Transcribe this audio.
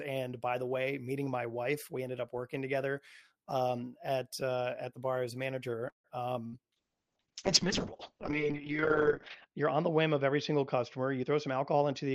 and by the way meeting my wife we ended up working together um, at uh, at the bar as a manager um, it's miserable. I mean, you're you're on the whim of every single customer. You throw some alcohol into the